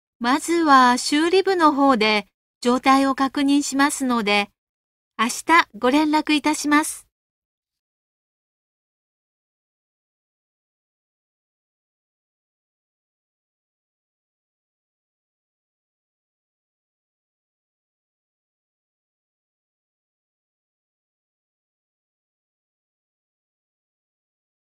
まずは修理部の方で状態を確認しますので、明日ご連絡いたします。